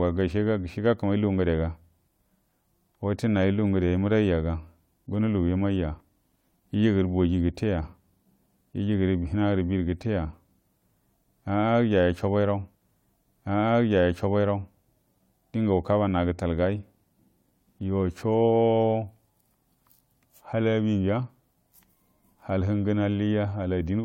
gəshega gəshe gakəmai lugu ngədega wute nayu lugu ngəde ayi mbədaiyaga gunə lugu imaija gəjərə boji gəteya yəgərə hinalgu birə gəteya a'a jaya shobairau dingə uko ba na gətal gai yo shoo halə abi ngiya hal həngani allija hall adingoya